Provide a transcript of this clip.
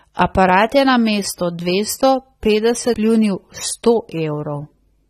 Aparat je namesto dvesto petdeset, izpljunil sto evrov.